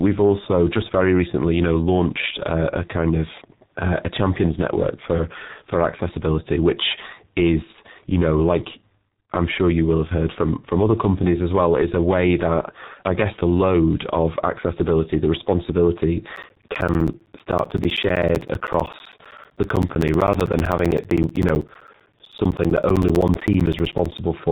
also just very recently you know launched a, a kind of uh, a champions network for for accessibility, which is, you know, like I'm sure you will have heard from from other companies as well, is a way that I guess the load of accessibility, the responsibility, can start to be shared across the company rather than having it be, you know, something that only one team is responsible